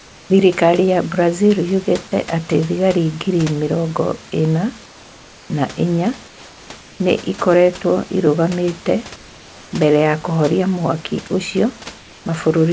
Thirikari ya Brazil yugĩte atĩ thigari giri mĩrogo ĩna na inya nĩ ikoretwo irũgamĩte mbere ya kũhoria mwaki ũcio mabũrũri-inĩ